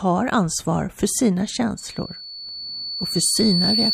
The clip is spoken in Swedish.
har ansvar för sina känslor och för sina